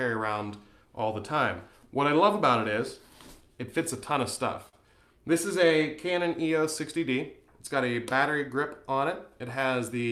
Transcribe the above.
carry around all the time. What I love about it is it fits a ton of stuff. This is a Canon EOS 60D. It's got a battery grip on it. It has the